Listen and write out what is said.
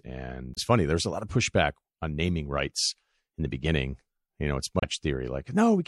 And was funny. There was a lot of pushback on naming rights in the beginning. You know, it's much patch theory. Like, no, we